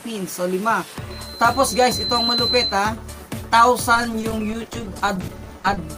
Philippines. So, lima. Tapos, guys, ito ang malupit, ha? 1,000 yung YouTube ad... ad...